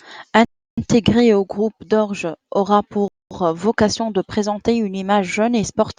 Intégré au groupe, Dodge aura pour vocation de présenter une image jeune et sportive.